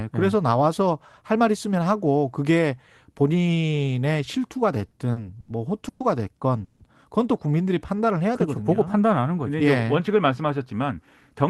그래서 예. 나와서 할 말 있으면 하고 그게 본인의 실투가 됐든 뭐 호투가 됐건 그건 또 국민들이 판단을 해야 그렇죠. 되거든요. 보고 판단하는 거죠. 예. 원칙을 말씀하셨지만